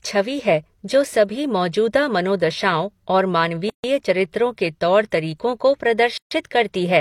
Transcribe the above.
छवि है, जो सभी मौजूदा मनोदशाओं और मानवीय चरित्रों के तौर तरीकों को प्रदर्शित करती